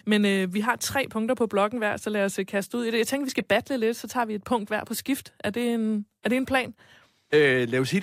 Men øh, vi har tre punkter på blokken hver, så lad os øh, kaste ud i det. Jeg tænker, vi skal battle lidt, så tager vi et punkt hver på skift. Er det en, er det en plan? Øh, lad os sige,